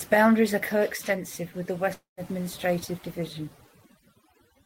boundaries are co-extensive with the Western administrative division.